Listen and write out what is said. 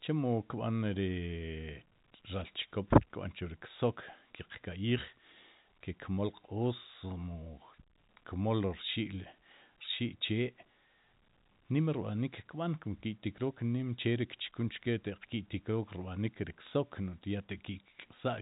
Chemo kbán ri raal chkoop ri kb'an chu ri ksok, kiq ka'yij ke kmool q'oos mu kmool rxi'l chee nim rb'anik kb'an kum ki'tikrook nim che cherik chkun chke teq ki'tikrook chu rb'anik ri ksok, no ya taq ji'ksa'ab'i